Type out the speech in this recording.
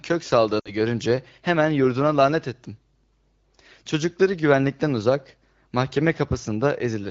kök saldığını görünce hemen yurduna lanet ettim. Çocukları güvenlikten uzak, mahkeme kapısında ezilir.